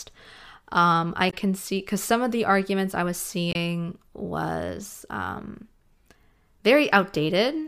Um, I can see because some of the arguments I was seeing was um, very outdated,